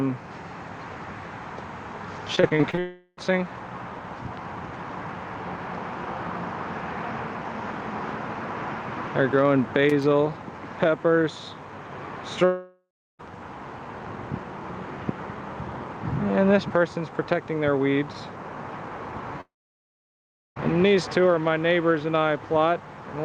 chicken coop fencing. They're growing basil, peppers, And this person's protecting their weeds. And these two are my neighbors and I plot. And